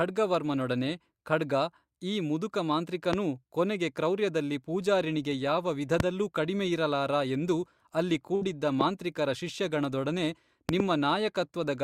ಖಡ್ಗವರ್ಮನೊಡನೆ ಖಡ್ಗಾ, ಈ ಮುದುಕ ಮಾಂತ್ರಿಕನೂ ಕೊನೆಗೆ ಕ್ರೌರ್ಯದಲ್ಲಿ ಪೂಜಾರಿಣಿಗೆ ಯಾವ ವಿಧದಲ್ಲೂ ಕಡಿಮೆಯಿರಲಾರ ಎಂದು ಅಲ್ಲಿ ಕೂಡಿದ್ದ ಮಾಂತ್ರಿಕರ ಶಿಷ್ಯಗಣದೊಡನೆ ನಿಮ್ಮ ನಾಯಕತ್ವದ